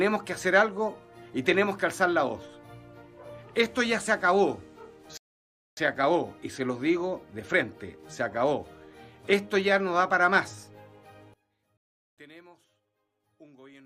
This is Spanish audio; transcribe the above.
tenemos que hacer algo y tenemos que alzar la voz. Esto ya se acabó se acabó, y se los digo de frente, se acabó. Esto ya no da para más. Tenemos un gobierno